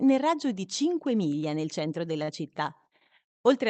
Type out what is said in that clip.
nel raggio di 5 miglia nel centro della città. Oltre